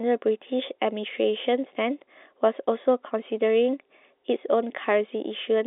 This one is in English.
British administration then was also considering its own currency issuance